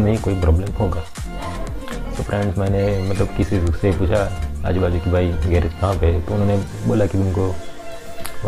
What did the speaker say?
में ही कोई प्रॉब्लम होगा तो फ्रेंड्स मैंने मतलब किसी से पूछा आजू बाजू कि भाई गैरेज कहाँ पे तो उन्होंने बोला कि उनको